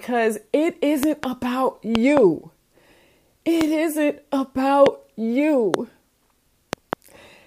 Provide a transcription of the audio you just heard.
because it isn't about you. It isn't about you.